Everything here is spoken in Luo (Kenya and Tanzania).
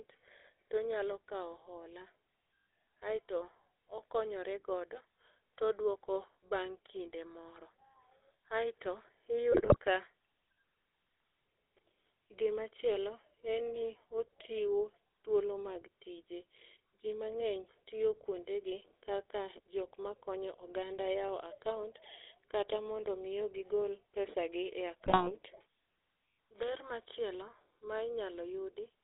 tonyalo kawo hola, aeto okonyore godo todwoko bang' kinde moro. Aeto iyudo ka gimachielo en ni ochiwo thuolo mag tije. Ji mang'eny tiyo kuonde gi kaka jokma konyo oganda yawo akaont kata mondo miyo gigol pesa gi e akaont. Ber machielo ma inyalo yudi